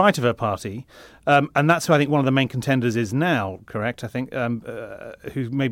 right of her party, um, and that's who I think one of the main contenders is now. Correct, I think, um, uh, who may